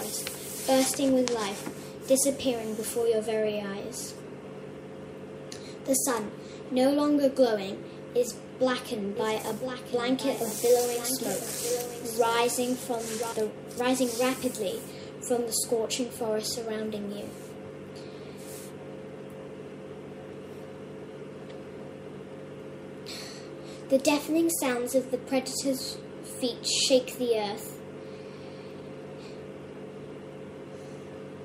forest, bursting with life, disappearing before your very eyes. The sun, no longer glowing, is blackened by a blanket of billowing smoke, rising from the rising rapidly from the scorching forest surrounding you. The deafening sounds of the predator's feet shake the earth,